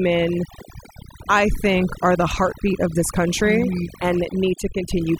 women I think are the heartbeat of this country mm-hmm. and need to continue